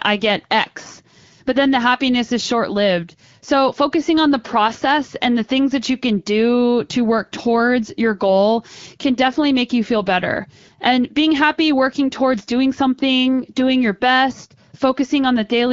I get X, but then the happiness is short lived. So, focusing on the process and the things that you can do to work towards your goal can definitely make you feel better. And being happy, working towards doing something, doing your best, focusing on the daily